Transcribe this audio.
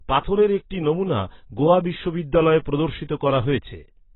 পাথরের একটি নমুনা গোয়া বিশ্ববিদ্যালয়ে প্রদর্শিত করা হয়েছে।